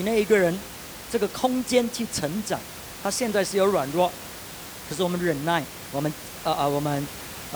那一个人这个空间去成长。他现在是有软弱，可是我们忍耐，我们啊啊我们